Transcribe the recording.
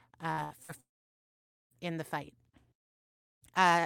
uh, for in the fight. Uh,